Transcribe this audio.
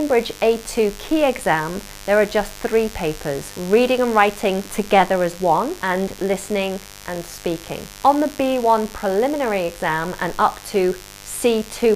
Cambridge A2 key exam, there are just three papers reading and writing together as one, and listening, and speaking. On the B1 preliminary exam and up to C2